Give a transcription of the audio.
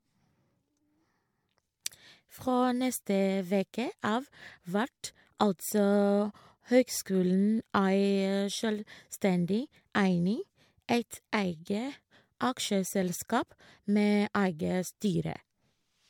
Frå neste veke av vert altså høgskulen ei sjølvstendig eining, eit eige aksjeselskap med eige styre.